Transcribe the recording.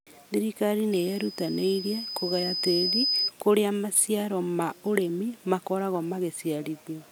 thirikari nĩ yerutanĩirie kũgaya tĩri kũrĩa maciaro ma ũrĩmi makoragwo makiciarithio